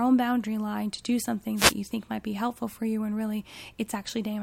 own boundary line to do something that you think might be helpful for you and really it's actually